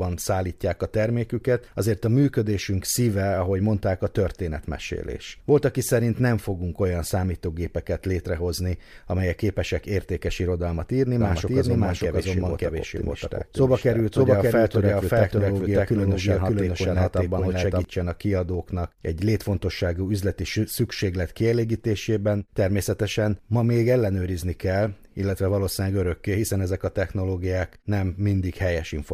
szállítják eladják a terméküket, azért a működésünk szíve, ahogy mondták, a történetmesélés. Volt, aki szerint nem fogunk olyan számítógépeket létrehozni, amelyek képesek értékes irodalmat írni, mások azonban kevésé voltak optimisták. Szóba került, hogy a feltörekvő technológia különösen hatékony lehet abban, hogy segítsen a kiadóknak egy létfontosságú üzleti szükséglet kielégítésében, természetesen ma még ellenőrizni kell, illetve valószínűleg örökké, hiszen ezek a technológiák nem mindig helyes